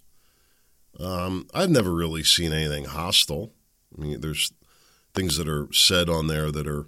Um, I've never really seen anything hostile. I mean, there's things that are said on there that are